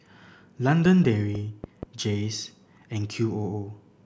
London Dairy Jays and Q O O